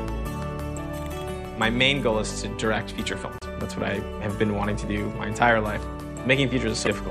My main goal is to direct feature films. That's what I have been wanting to do my entire life. Making features is so difficult,